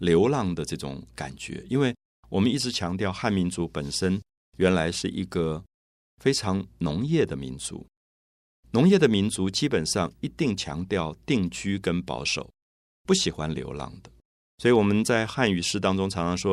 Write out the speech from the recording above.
流浪的这种感觉。因为我们一直强调汉民族本身原来是一个非常农业的民族，农业的民族基本上一定强调定居跟保守，不喜欢流浪的。所以我们在汉语诗当中常常说